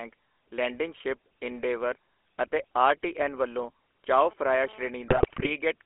Landing ship Endeavour ਅਤੇ R. T. N. ਵਲੋਂ Chao Phraya ਸ਼੍ਰੇਣੀ ਦਾ ਫ੍ਰੀਗੇਟ